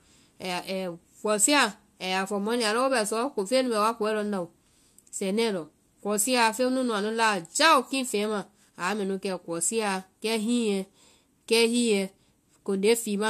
ai wɛsɛa, a ya fɔ mɔɛ nu ye alɔ wo bɛ suɔ, fɛɛ nu bɛ woa kɔɛ lɔŋ na oo. Sɛnɛ lɔ, kɔsia feŋ mu nu anu láa jáo keŋfɛɛ nu ma a mɛ nu kɛ kɔsia kɛ hiɛ, kɛ hiɛ konde fiima